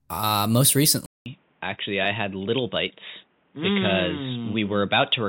Uh, most recently, actually, I had little bites because mm. we were about to